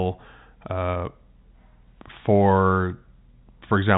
uh, for, for example,